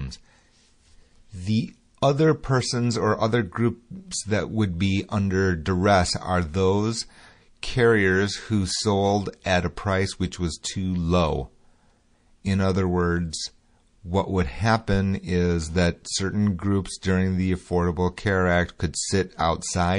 The other persons or other groups that would be under duress are those carriers who sold at a price which was too low. In other words, what would happen is that certain groups during the Affordable Care Act could sit outside